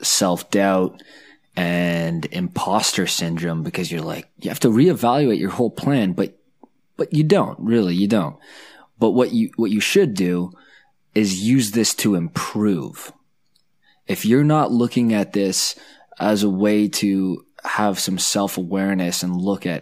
self-doubt and imposter syndrome because you're like you have to reevaluate your whole plan but but you don't really you don't but what you what you should do is use this to improve if you're not looking at this as a way to have some self-awareness and look at